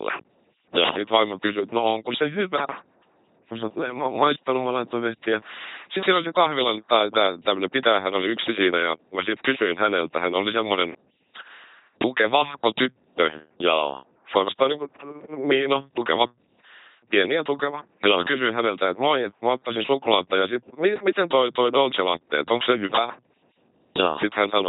Joo. Ja sitten vaimo kysyy, no onko se hyvää? Mä sanoin, no en mä oon maistanut, mä laitoin viestiä. Sitten siinä oli se kahvilan, tai tämmöinen pitää, hän oli yksi siinä ja mä sitten kysyin häneltä, hän oli semmoinen tukevahko tyttö. Joo. Suorastaan niin kuin, niin no, tukeva pieni ja tukeva. Ja sitten mä kysyin häneltä, että moi, että mä ottaisin suklaata ja sitten mi- miten toi, toi Dolce Latte, että onko se hyvää? Sitten hän sanoi,